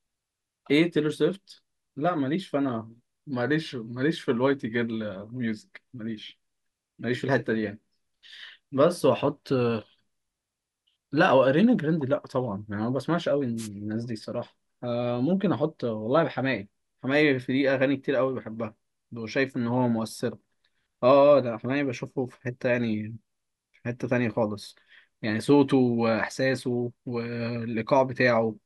ايه تيلور سويفت لا ماليش فانا ماليش ماليش في الوايت جيرل ميوزك ماليش ماليش في الحته دي يعني بس واحط لا وارينا جراندي لا طبعا يعني أنا ما بسمعش قوي الناس دي الصراحه آه ممكن احط والله حماقي حماقي في دي اغاني كتير قوي بحبها وشايف ان هو مؤثر اه اه لا حماقي بشوفه في حته يعني في حته تانية خالص يعني صوته واحساسه والايقاع بتاعه